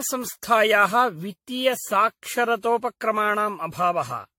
संस्थायाः वित्तीयसाक्षरतोपक्रमाणाम् अभावः